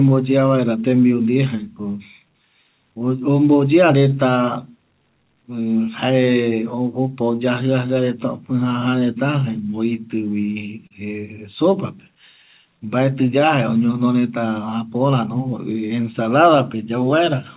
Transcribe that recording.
oyembpoyea vaera tembiu ndie jaeko omboyea reta opa oyajƚa jƚa opƚjaja reta jare oitƚvi sopape mbaetƚyae oñono reta aporano ensaladape yau vaera